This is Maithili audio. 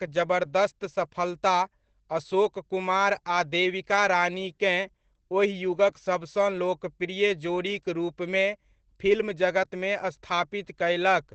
जबर्दस्त सफलता अशोक कुमार आ देविका रानीकेँ ओहि युगक सबसँ लोकप्रिय जोड़ीक रूपमे फिल्म जगतमे स्थापित कयलक।